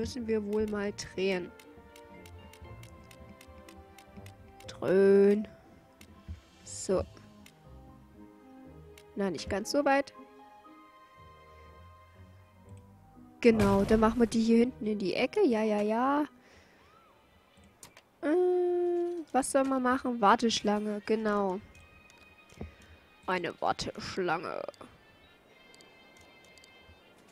müssen wir wohl mal drehen. Dröhn. So. Na, nicht ganz so weit. Genau, dann machen wir die hier hinten in die Ecke. Ja, ja, ja. Äh. Was soll man machen? Warteschlange, genau. Eine Warteschlange.